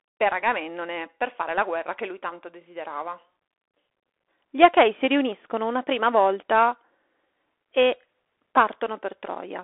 per Agamennone per fare la guerra che lui tanto desiderava. Gli Achei si riuniscono una prima volta e partono per Troia.